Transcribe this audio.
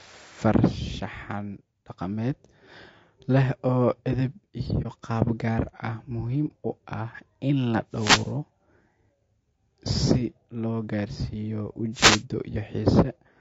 farshaxan dhaqameed leh edeb iyo qaab gaar ah oo muhiim ah in la dhowro si loo gaarsiiyo ujeeddo iyo xiise.